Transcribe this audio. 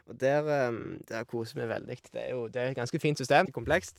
Og der der koser jeg meg veldig, det er jo det er et ganske fint system, komplekst.